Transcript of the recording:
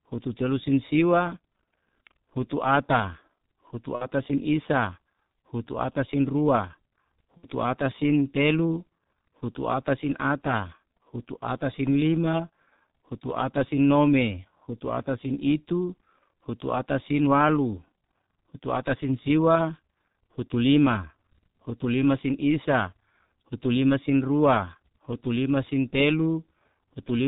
hututelu sin siwa, hutuatasin rua, hutuatasin telu, hutuatasin ata, hutuatasin lima, hutaatasin nome, hutaatasin walu. hutuatasin siwa, hutuliamsin isa, hutulimasin rua, hutulimasin telu,